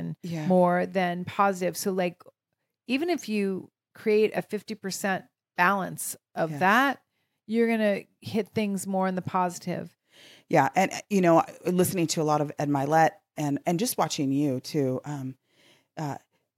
yeah. more than positive. So, like, even if you create a 50% balance of that, you're going to hit things more in the positive. Yeah. And, uh, you know, listening to a lot of Ed Mylett and, and just watching you too, um, uh,